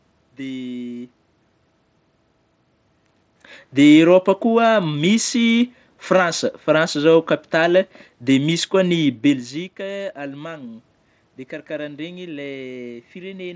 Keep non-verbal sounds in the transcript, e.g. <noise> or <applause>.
de <noise> de Eropa koa misy France, France zao kapitaly de misy koa ny Belgika, Alimagina de karakarandreny ilay firenena